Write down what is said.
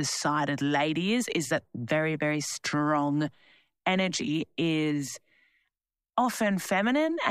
decided, ladies, is that very, very strong energy is often feminine.